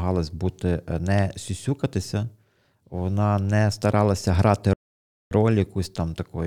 намагалась бути е, не сюсюкатися, вона не старалася грати роль якусь там такої.